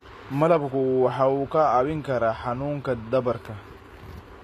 Malabku waxa uu kaa caawin karaa xanuunka dhabarka.